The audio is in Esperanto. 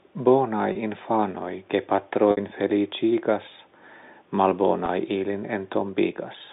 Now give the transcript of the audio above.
Bonaj infanoj gepatrojn feliĉigas, malbonaj ilin entombigas.